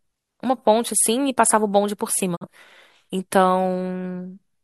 uma ponte assim e passava o bonde por cima. Então.